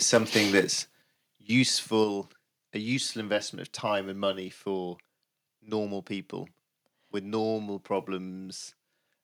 something that's useful a useful investment of time and money for normal people with normal problems